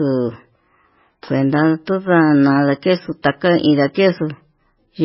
kuenta tundana dakexu taka indakexu,